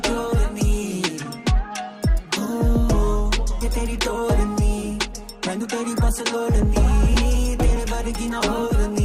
ਚੋਰਨੀ ਓ ਤੇਰੀ ਟੋਰਨੀ ਮੈਨੂੰ ਤੇਰੀ ਬਸ ਲੋੜਨੀ ਤੇਰੇ ਵਰਗੀ ਨਾ ਹੋਰਨੀ